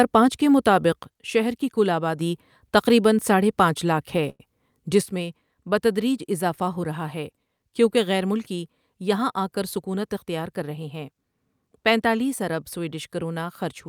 پانچ کے مطابق شہر کی کل آبادی تقریباً ساڑھے پانچ لاکھ ہے ،جس میں بتدریج اضافہ ہو رہا ہے، کیونکہ غیر ملکی یہاں آکر سکونت اختیار کر رہے ہیں پنتالیس ارب سویڈش کرونا خرچ ہوے ہیں